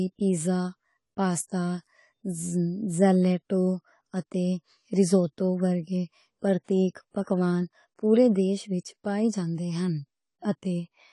pizza, pasta, جیلاٹو اتے ریزوٹو ورگے پرتیک پکوان پورے دیش وچ پائے جاندے ہن اتے